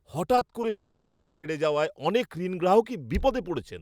হঠাৎ করে বেড়ে যাওয়ায় অনেক ঋণগ্রাহকই বিপদে পড়েছেন।